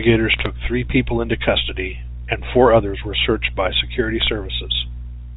took three people into custody and four others were searched by security services.